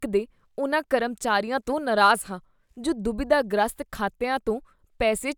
ਦੇ ਉਹਨਾਂ ਕਰਮਚਾਰੀਆਂ ਤੋਂ ਨਰਾਜ਼ ਹਾਂ ਜੋ ਦੁਬਿਧਾ ਗ੍ਰਸਤ ਖਾਤਿਆਂ ਤੋਂ ਪੈਸੇ